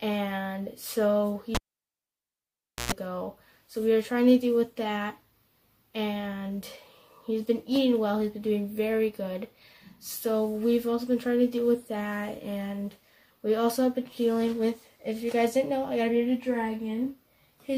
And so he ago, so we were trying to deal with that, and He's been eating well. He's been doing very good. So we've also been trying to deal with that. And we also have been dealing with, if you guys didn't know, I got a bearded dragon. His